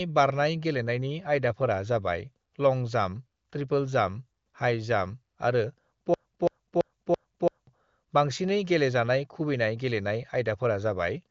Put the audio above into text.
बारनाय गेलेनायनि आयदाफोरा जाबाय long jump, triple jump, high jump आरो बांसिनै गेलेजानाय खुबैनाय गेलेनाय आयदाफोरा जाबाय